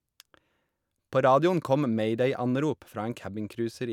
På radioen kom mayday-anrop fra en cabincruiser